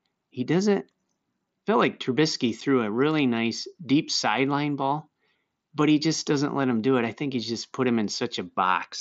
He doesn't felt like Trubisky threw a really nice deep sideline ball, but he just doesn't let him do it. I think he's just put him in such a box.